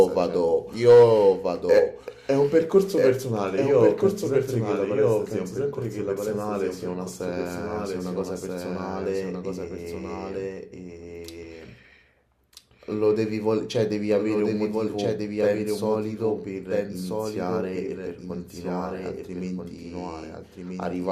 cioè io vado... È, è un percorso personale, io penso sempre che la palestra sia un percorso personale, sia una, se- sia una cosa personale e lo devi vol- cioè devi avere un motivo ben solido per iniziare e per continuare, altrimenti